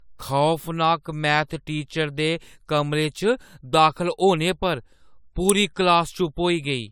खौफनाक math teacher दे कमरे च दाखल होने पर पूरी क्लास चुप होई गेई।